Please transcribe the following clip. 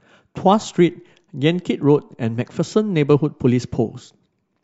Tuas Street Yan Kit Road and MacPherson Neighbourhood Police Post